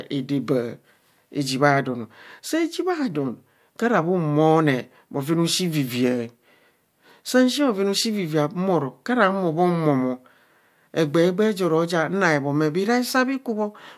adạạ bạạ eji bha don o, sạạ ji bhaa don kara bhu moone bhoven oshii ivivia, sa shii bhoven aoshii ivivia mbhoro kara humo bho mam ọ egbee egbee jọro ja na hebhome bhirai sa bhi kubho